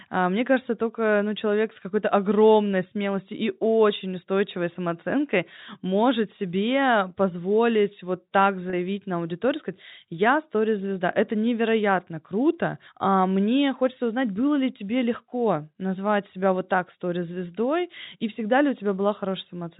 А, мне кажется, только ну, человек с какой-то огромной смелостью и очень устойчивой самооценкой может себе позволить вот так заявить на аудиторию, сказать, я стори-звезда. Это невероятно круто. А, мне хочется узнать, было ли тебе легко назвать себя вот так стори-звездой, и всегда ли у тебя была хорошая самооценка?